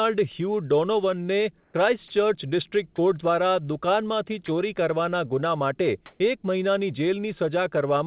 હ્યુ ડોનોવનને Christchurch district court દ્વારા દુકાનમાંથી ચોરી કરવાના ગુના માટે એક મહિનાની જેલની સજા કરવામાં